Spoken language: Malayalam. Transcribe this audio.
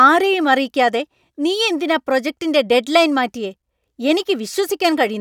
ആരെയും അറിയിക്കാതെ നീയെന്തിനാ പ്രൊജക്റ്റിൻ്റെ ഡെഡ്‌ലൈൻ മാറ്റിയെ? എനിക്ക് വിശ്വസിക്കാൻ കഴിയുന്നില്ല.